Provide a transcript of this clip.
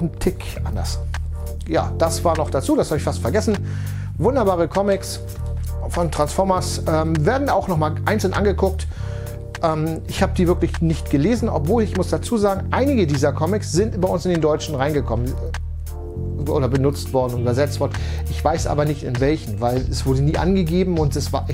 ein Tick anders. Ja, das war noch dazu, das habe ich fast vergessen. Wunderbare Comics von Transformers ähm, werden auch nochmal einzeln angeguckt. Ähm, ich habe die wirklich nicht gelesen, obwohl ich muss dazu sagen, einige dieser Comics sind bei uns in den Deutschen reingekommen äh, oder benutzt worden und übersetzt worden. Ich weiß aber nicht in welchen, weil es wurde nie angegeben und es war